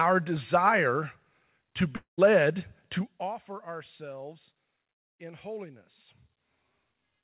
our desire to be led to offer ourselves in holiness.